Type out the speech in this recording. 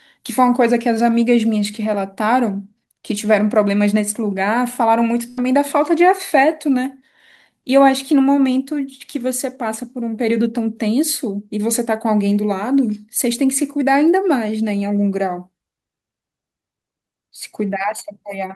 que foi uma coisa que as amigas minhas que relataram, que tiveram problemas nesse lugar, falaram muito também da falta de afeto, né? E eu acho que no momento de que você passa por um período tão tenso e você tá com alguém do lado, vocês têm que se cuidar ainda mais, né? Em algum grau. Se cuidar, se apoiar.